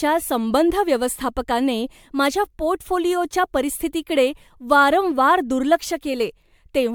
संबंध व्यवस्थापकाने माझ्या पोर्टफोलिओच्या परिस्थितीकडे वारंवार दुर्लक्ष केले तेव्हा